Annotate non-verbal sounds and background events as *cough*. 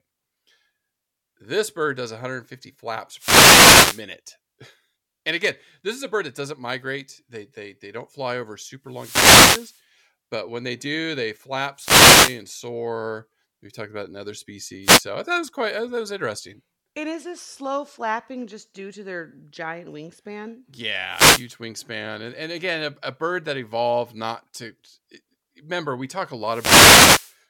This bird does 150 flaps per minute. *laughs* And again, this is a bird that doesn't migrate. They they they don't fly over super long distances, but when they do, they flap slowly and soar. We've talked about in other species, so I thought was quite that was interesting. It is a slow flapping just due to their giant wingspan. Yeah, huge wingspan, and, and again, a, a bird that evolved not to remember we talk a lot about